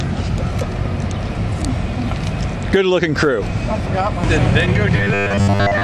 Good looking crew. Did then go do